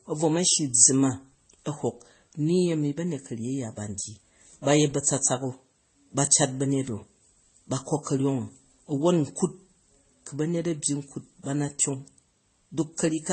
a̱ bvo man shyi u̱ zzum a a̱ hwok ni ami ba̱nyet ka̱ryi aya ba ndyi be yet ba̱tsatsak o? Ba cat banyet o? Ba koko ka̱ryong o? A̱won nkut, ku ba̱nyel a̱ byi nkut, ba na tyong, duk ka̱ryi ka